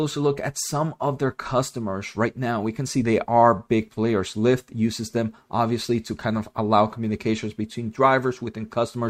closer look at some of their customers right now. We can see they are big players. Lyft uses them obviously to kind of allow communications between drivers within customers